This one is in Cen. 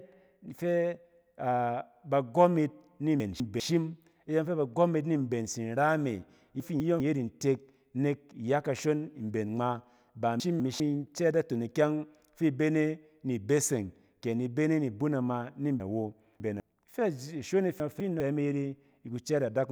fɛ bagwɔm yit ni mben shem nyɔng fɛ bagwɔm yit ni mben tsing ra me nyɔng fi nyet ntek nek iya kashon mben ngma, ba mi shim incɛet natan ikyɛng fi i bene ni ibeseg ke ni bene ni ibun ama nin mben awo. Ifɛ ashon e fi in be ne yet